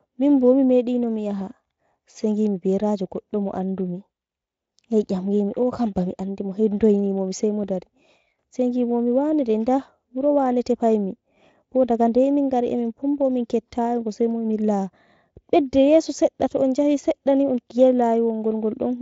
minbo mimeɗino miyaha, sai gimi berajo goɗɗo mo andumi, hei nyamaimi okam bami andimo hei doiniimo mi saimo darii, sai gimi wane dai nda, wuro wane tefaimi bo aga deye min gari emin Pombo bomin keptayiho, sai mowi laa, ɓedde yeso seɗɗa to'on jahi seɗɗani on gi'ai layiwol ngol ɗon